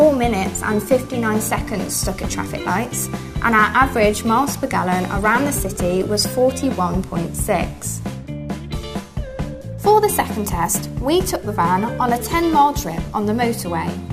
4 minutes and 59 seconds stuck at traffic lights, and our average miles per gallon around the city was 41.6. For the second test, we took the van on a 10 mile trip on the motorway.